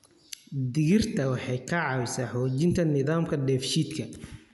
Digirta waxay ka caawisaa xoojinta nidaamka dheef-shiidka.